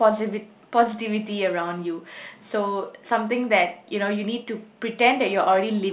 posivi~ positivity around you so something that you know you need to pretend that you are already living